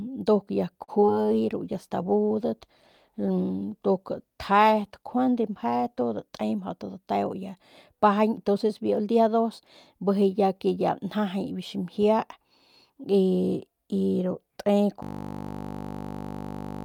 ya kjuiiy y ya stabudat nduk tjet njuande te meje todo te ya pajañ ya mjau t dateo entonces biu el dia dos bijiy ya njajay biu ximjia ru te